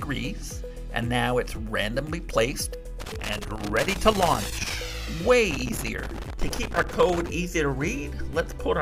degrees, and now it's randomly placed and ready to launch. Way easier. To keep our code easy to read, let's put